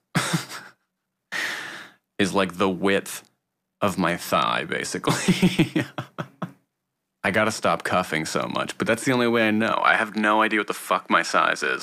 is like the width of my thigh, basically. I gotta stop cuffing so much, but that's the only way I know. I have no idea what the fuck my size is.